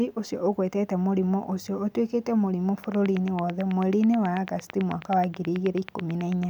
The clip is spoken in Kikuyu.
ũcio ũgwetete mũrimũ ũcio ũtuĩke mũrimũ bũrũri-inĩ wothe mweri-inĩ wa Agosti mwaka wa 2018.